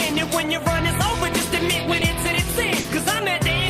when you're running.